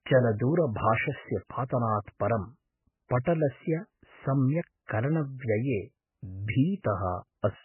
चलदूरभाषस्य पातनात् परं पटलस्य सम्यक्करणव्यये भीतः अस्मि।